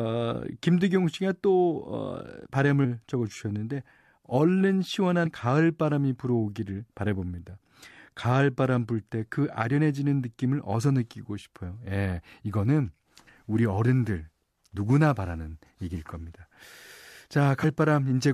어, 김대경 씨가 또 어, 바람을 적어주셨는데 얼른 시원한 가을 바람이 불어오기를 바라봅니다. 가을 바람 불 때 그 아련해지는 느낌을 어서 느끼고 싶어요. 예, 이거는 우리 어른들 누구나 바라는 얘기일 겁니다. 자, 가을바람 이제